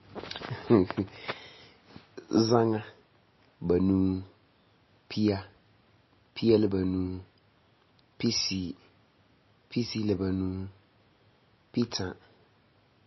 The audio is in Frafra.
zaŋa, banuu, pia, pia la banuu, piseyi, piseyi la banuu pita,